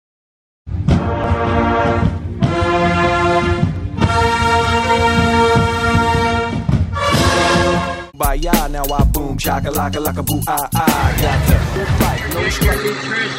now I boom, chaka laka laka boo ah ah. Got the no